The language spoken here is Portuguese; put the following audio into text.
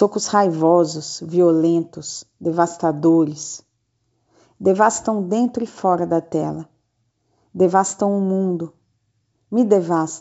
Socos raivosos, violentos, devastadores devastam dentro e fora da tela, devastam o mundo, me devastam.